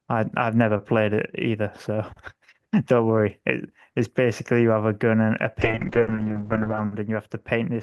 I I've never played it either, so Don't worry. It, it's basically you have a gun and a paint gun and you run around and you have to paint this